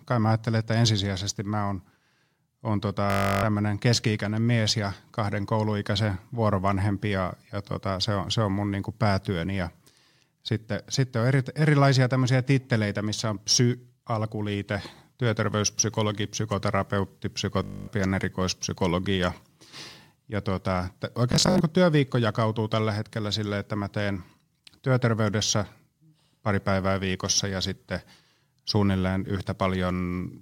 Kai mä ajattelen, että ensisijaisesti mä oon on tota, tämmöinen keski-ikäinen mies ja kahden kouluikäisen vuorovanhempi ja, ja tota, se, on, se on mun niin kuin päätyöni. Ja sitten, sitten on eri, erilaisia tämmöisiä titteleitä, missä on psy-alkuliite, työterveyspsykologi, psykoterapeutti, psykoterapian erikoispsykologia. Ja tota, oikeastaan niin kuin työviikko jakautuu tällä hetkellä sille, että mä teen – työterveydessä pari päivää viikossa ja sitten suunnilleen yhtä paljon